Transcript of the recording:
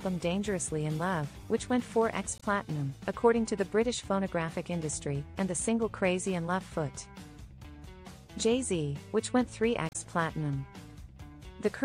Dangerously in Love, which went 4x platinum, according to the British phonographic industry, and the single Crazy in Love Foot. Jay-Z, which went 3x platinum. The